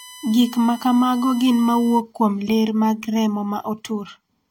Gik ma kamago gin ma wuok kuom ler mag remo ma otur.